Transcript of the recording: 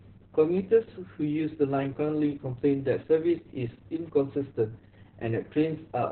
commuters who use the line currently complain that service is inconsistent and that trains are